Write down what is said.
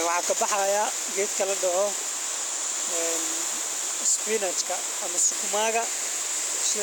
waxaa kabaxay geedka ladoho spinajka ama sukumaka sidha